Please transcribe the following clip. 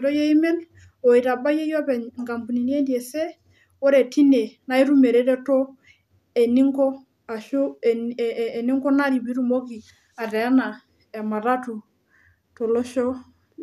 e e- mail oitabayie iyie openy nkampunini e NTSA , ore tine naa itum ereteto eninko ashu eninkunari pitumoki ateena e matatu tolosho